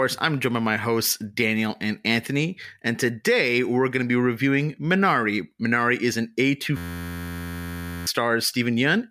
course, I'm joined by my hosts, Daniel and Anthony. And today we're going to be reviewing Minari. Minari is an A24 stars Stephen Yeun,